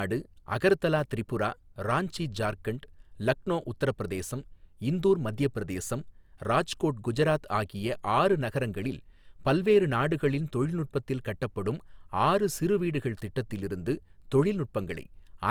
அகர்தலா திரிபுரா, ராஞ்சி ஜார்க்கண்ட், லக்னோ உத்தரப்பிரதேசம், இந்தூர் மத்தியப் பிரதேசம், ராஜ்கோட் குஜராத் ஆகிய ஆறு நகரங்கஙளில், பல்வேறு நாடுகளின் தொழில்நுட்பத்தில் கட்டப்படும் ஆறு சிறு வீடுகள் திட்டத்தில் இருந்து தொழில்நுட்பங்களை